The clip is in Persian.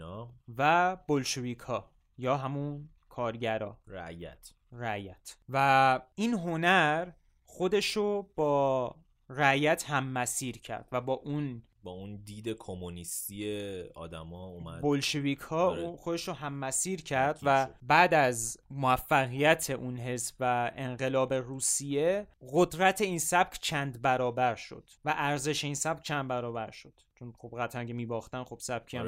اینا و بلشویک ها یا همون کارگرا رعیت رعیت و این هنر خودشو با رعیت هم مسیر کرد و با اون با اون دید کمونیستی آدما اومد بولشویک ها آره. خودش رو هم مسیر کرد و بعد از موفقیت اون حزب و انقلاب روسیه قدرت این سبک چند برابر شد و ارزش این سبک چند برابر شد چون خب قطعا که میباختن خب سبکی هم